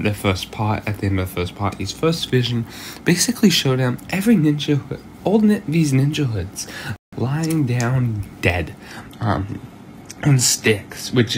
the first part, at the end of the first part, his first vision basically showed him every ninja hood, all these ninja hoods lying down dead um, on sticks, which